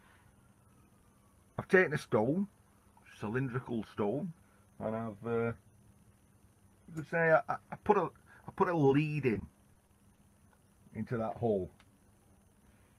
I've taken a stone, cylindrical stone, and I've uh, you could say I, I put a I put a lead in into that hole.